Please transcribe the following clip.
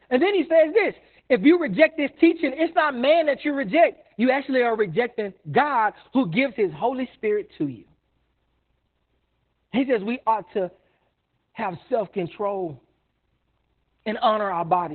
And then he says this if you reject this teaching, it's not man that you reject. You actually are rejecting God who gives his Holy Spirit to you. He says we ought to have self control and honor our bodies